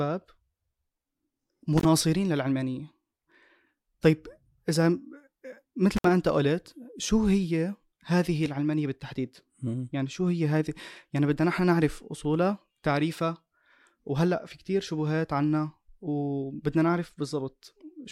مناصرين للعلمانيه طيب اذا مثل ما انت قلت شو هي هذه العلمانيه بالتحديد مم. يعني شو هي هذه يعني بدنا نحن نعرف اصولها تعريفها وهلا في كتير شبهات عنا وبدنا نعرف بالضبط